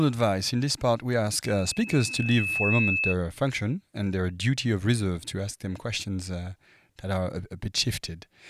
advice. In this part, we ask uh, speakers to leave for a moment their uh, function and their duty of reserve to ask them questions uh, that are a, a bit shifted.